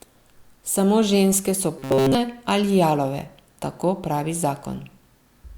Samo ženske so plodne ali jalove, tako pravi zakon.